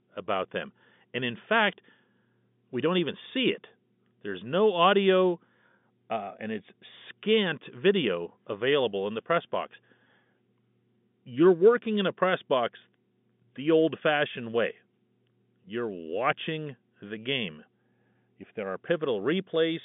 about them. And in fact, we don't even see it. There's no audio, uh, and it's scant video available in the press box. You're working in a press box the old fashioned way. You're watching the game. If there are pivotal replays